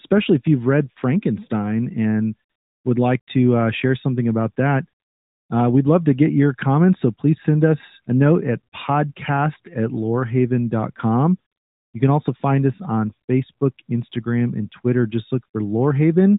especially if you've read Frankenstein and would like to uh, share something about that, uh, we'd love to get your comments. So please send us a note at podcast at lorehaven.com. You can also find us on Facebook, Instagram, and Twitter. Just look for Lorehaven